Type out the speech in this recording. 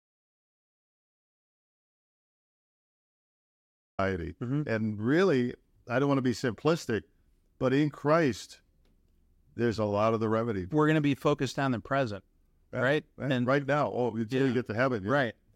These anxiety. Mm-hmm. And really, I don't want to be simplistic, but in Christ, there's a lot of the remedy. We're going to be focused on the present, right? right? And, and right now, oh, until yeah. you get to heaven, yeah. right?